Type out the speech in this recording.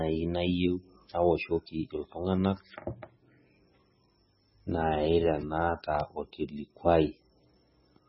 nayieu nawoshoki iltung'anak, nai tenaata orkilikwai